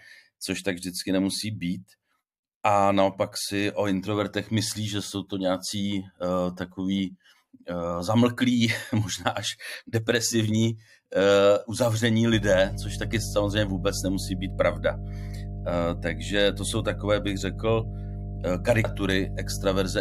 což tak vždycky nemusí být. A naopak si o introvertech myslí, že jsou to nějací uh, takový Eh, zamlklí, možná až depresivní eh, uzavření lidé, což taky samozřejmě vůbec nemusí být pravda. Eh, takže to jsou takové, bych řekl, karikatury extraverze,